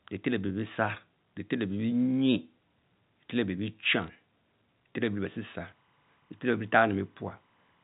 Letel le be benyie, Letel le be bechan, Letel le be besiesarr, Letel le be betami bepual,